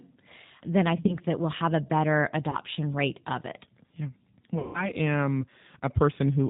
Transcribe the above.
then I think that we'll have a better adoption rate of it. Well, am a person who